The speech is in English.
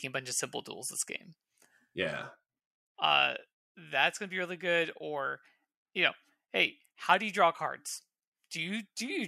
a bunch of simple duels this game? Yeah. Uh that's going to be really good or you know, hey, how do you draw cards? Do you do you